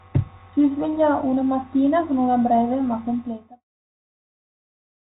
Si svegliò una mattina con una breve, ma completa, poesia in mente.